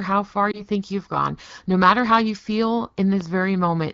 how far think you've gone, no matter how you feel in this very moment,